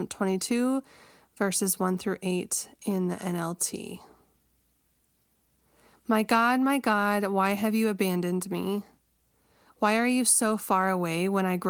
22, verses 1 through 8 in the NLT. My God, my God, why have you abandoned me? Why are you so far away when I